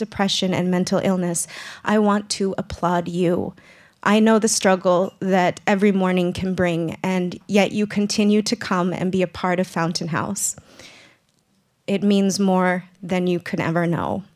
depression, and mental illness, I want to applaud you. I know the struggle that every morning can bring, and yet you continue to come and be a part of Fountain House. It means more than you could ever know.